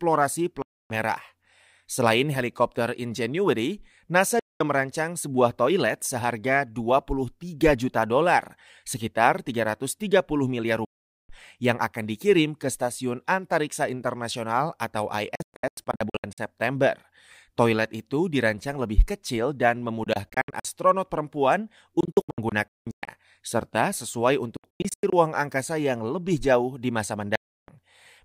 mengeksplorasi planet merah. Selain helikopter Ingenuity, NASA merancang sebuah toilet seharga 23 juta dolar, sekitar 330 miliar yang akan dikirim ke Stasiun Antariksa Internasional atau ISS pada bulan September. Toilet itu dirancang lebih kecil dan memudahkan astronot perempuan untuk menggunakannya, serta sesuai untuk misi ruang angkasa yang lebih jauh di masa mendatang.